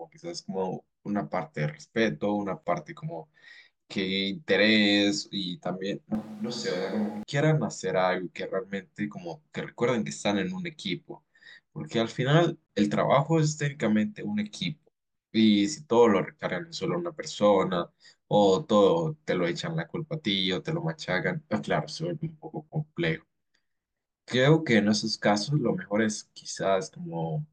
quizás como una parte de respeto, una parte como qué interés y también, no, no sé, o sea, como que quieran hacer algo que realmente como que recuerden que están en un equipo, porque al final el trabajo es técnicamente un equipo y si todo lo recargan en solo una persona o todo te lo echan la culpa a ti o te lo machacan, pues claro, se vuelve un poco complejo. Creo que en esos casos lo mejor es quizás como